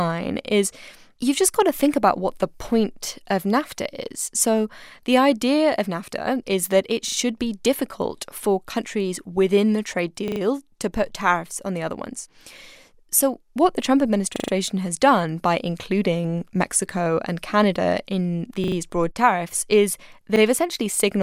sign is you've just got to think about what the point of NAFTA is. So, the idea of NAFTA is that it should be difficult for countries within the trade deal to put tariffs on the other ones. So, what the Trump administration has done by including Mexico and Canada in these broad tariffs is they've essentially signaled